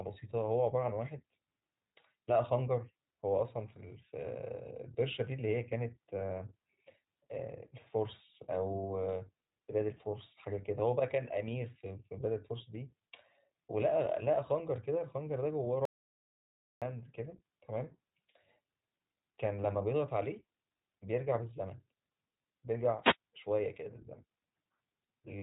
بسيطه هو عباره عن واحد لقى خنجر هو اصلا في ال- في البرشا دي اللي هي كانت آه، آه، الفرس او آه، بلاد الفرس حاجه كده هو بقى كان امير في في بلاد الفرس دي ولقى لقى خنجر كده الخنجر ده جواه ساند كده تمام كان لما بيضغط عليه بيرجع بالزمن بيرجع شويه كده بالزمن